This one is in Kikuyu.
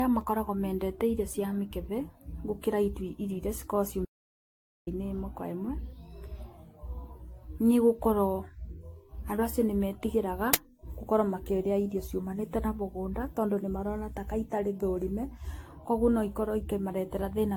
makoragwo mendete irio cia mĩkebe gũkĩra iria cikoragwo ciumĩte mĩgũnda-inĩ ĩmwe kwa ĩmwe, nĩ gũkorwo andũ acio nĩmetigĩraga gũkorwo makĩrĩa irio ciumanĩte na mũgũnda tondũ nĩmarona ta ka itari thũrime kogwo no ikorwo ikĩmarehera thĩ-inĩ wa